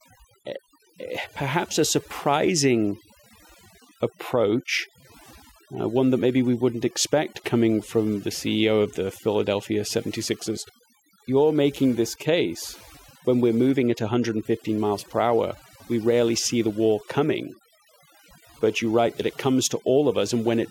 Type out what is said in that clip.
eh, eh, perhaps a surprising approach, uh, one that maybe we wouldn't expect coming from the CEO of the Philadelphia 76ers. You're making this case when we're moving at 115 miles per hour, we rarely see the war coming. But you write that it comes to all of us, and when it